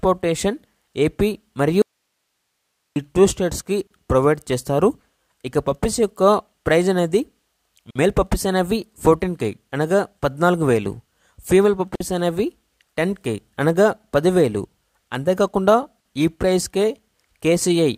transportation AP మరియు ఈ two స్టేట్స్కి ప్రొవైడ్ చేస్తారు ఇక పప్పీస్ యొక్క ప్రైజ్ అనేది మేల్ పప్పీస్ అనేవి ఫోర్టీన్ కే అనగా పద్నాలుగు వేలు ఫీమేల్ పప్పీస్ అనేవి టెన్ కే అనగా పదివేలు అంతేకాకుండా ఈ ప్రైస్కే కేసీఐ